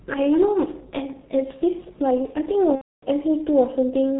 like you know S S this like I think was S_A two or something